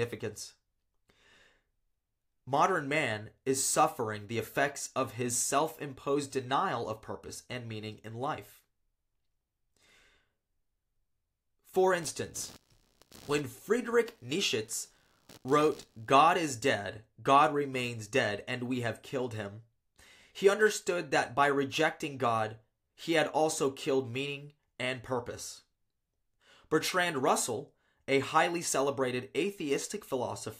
significance. Modern man is suffering the effects of his self imposed denial of purpose and meaning in life. For instance, when Friedrich Nietzsche wrote, God is dead, God remains dead, and we have killed him, he understood that by rejecting God, he had also killed meaning and purpose. Bertrand Russell, a highly celebrated atheistic philosopher,